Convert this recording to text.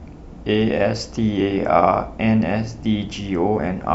A S T A R N S D G O and